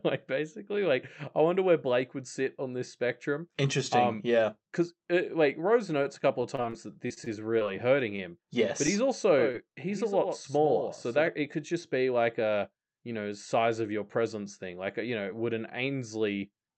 like basically like i wonder where blake would sit on this spectrum interesting um, yeah because uh, like rose notes a couple of times that this is really hurting him yes but he's also he's a lot smaller so that it could just be like a you know size of your presence thing like you know would an ainsley